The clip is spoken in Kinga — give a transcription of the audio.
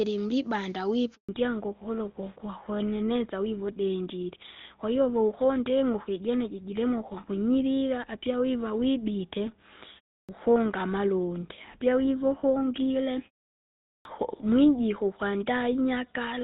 jili mulibanda wivundya mgukuru kukwa kweneneza vivu udindile, kwahiyo voukonde ing'uku ijene jijili muko kunyirira, apya wiva wibite, kukunga amalundi. Apyawivo ukungire, uhu- mwijiko ukwandaa inyakara,